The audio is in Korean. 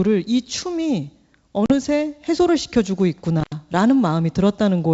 이 춤이 어느새 해소를 시켜주고 있구나라는 마음이 들었다는